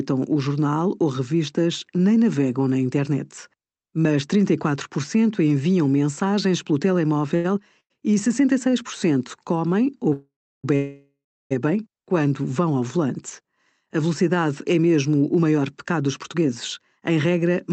o jornal ou revistas nem navegam na internet. Mas 34% enviam mensagens pelo telemóvel e 66% comem ou bebem quando vão ao volante. A velocidade é mesmo o maior pecado dos portugueses. Em regra,